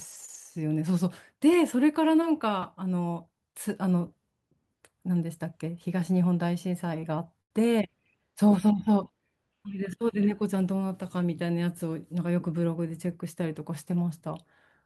すよね。そうそう。で、それからなんか、あの、つ、あの、何でしたっけ、東日本大震災があって、そうそうそう、それで、そうで猫ちゃんどうなったかみたいなやつを、なんかよくブログでチェックしたりとかしてました。う